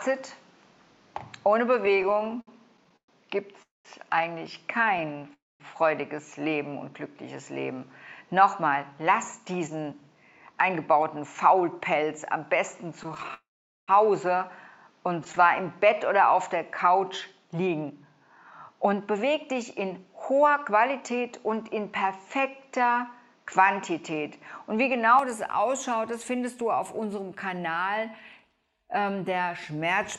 Fazit, ohne Bewegung gibt es eigentlich kein freudiges Leben und glückliches Leben. Nochmal, lass diesen eingebauten Faulpelz am besten zu Hause und zwar im Bett oder auf der Couch liegen und beweg dich in hoher Qualität und in perfekter Quantität. Und wie genau das ausschaut, das findest du auf unserem Kanal ähm, der